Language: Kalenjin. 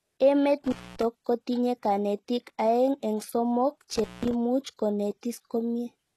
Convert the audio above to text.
Emet nitok kotinye kanetik aeng eng' somok imuchi konetis komie